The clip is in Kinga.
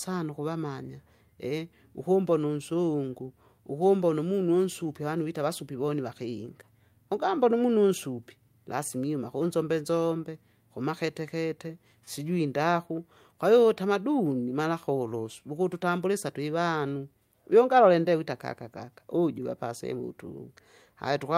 sana ukuvamanya, ukumbona unsungu, ukumbona umunu unsupe wanu vita avasupi voni vakinga. Ungambona! umunu unsupi, lasima ima kunzombezombe, kumaketekete, siju ndaku, kwahiyo uvutamaduni mara kolosu wukututambulisa twivanu, viungalole nde wita kaka kaka uju wapasewu turunga. Haya tukwava